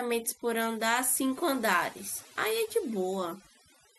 por andar, cinco andares. Aí é de boa.